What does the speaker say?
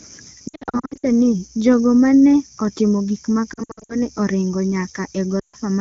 Ne owach ni jogo ma ne otimo gik ma kamago ne oringo nyaka e gorofa